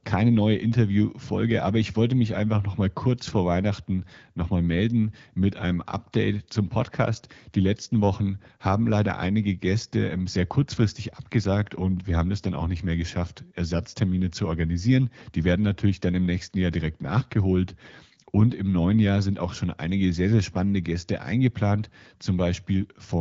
keine neue Interviewfolge, aber ich wollte mich einfach nochmal kurz vor Weihnachten nochmal melden mit einem Update zum Podcast. Die letzten Wochen haben leider einige Gäste ähm, sehr kurzfristig abgesagt und wir haben es dann auch nicht mehr geschafft, Ersatztermine zu organisieren. Die werden natürlich dann im nächsten Jahr direkt nachgeholt. Und im neuen Jahr sind auch schon einige sehr, sehr spannende Gäste eingeplant, zum Beispiel von